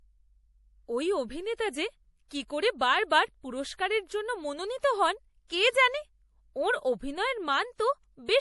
ওই অভিনেতা যে কি করে বারবার পুরস্কারের জন্য মনোনীত হন কে জানে। ওঁর অভিনয়ের মান তো বেশ